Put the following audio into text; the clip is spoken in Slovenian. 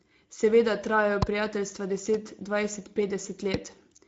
Seveda trajajo prijateljstva deset, dvajset, petdeset let.